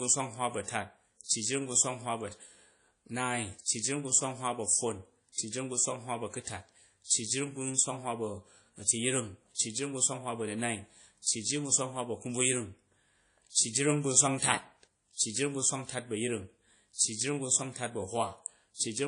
bu̱ nswak nhwa bu̱ nswak nhwa bu̱ a̱tat, cci jring bu̱ nswak nhwa bu̱ a̱pffan, cci jring bu̱ nswak nhwa bu̱ a̱tuyring, cci jring bu̱ a̱nunai cci jring bu̱ nswak nhwa bu̱ a̱tuyring cci jring bu̱ nswak nhwa bu̱ a̱nunai cci jring bu̱ nswak nhwa bu̱ a̱kunbvuyring cci jring bu̱ nswak ntat, cci jring bu̱ nswak ntat bu̱ a̱yring, cci jring bu̱ nswak ntat bu̱ a̱hwa, cci jring